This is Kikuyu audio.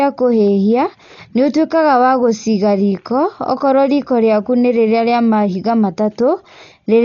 kũhĩhia, nĩũtwĩkaga wa gũciga riko, okorwo riko rĩaku nĩ rĩrĩa rĩa mahiga matatũ,